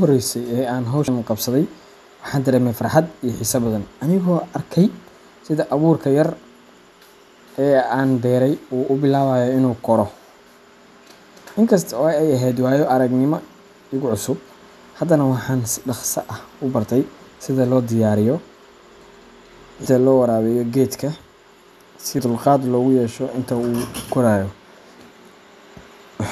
horreysay ee aan hawshan qabsaday, waxaan dareemay farxad iyo xiise badan anigoo arkayay sida abuurka yar ee aan beeray uu u bilaabayo inuu koro. In kasta oo ay ahayd waayo aragnimo igu cusub, haddana waxaan si dhaqso ah u bartay sida loo diyaariyo ciidda, loo waraabiyo geedka, iyo sida dulqaad loogu yeesho inta uu koraayo. Waxaa